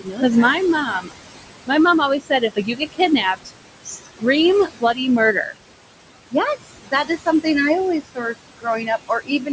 know. Because my mom, my mom always said, if like you get kidnapped, scream bloody murder. Yes, that is something I always heard growing up, or even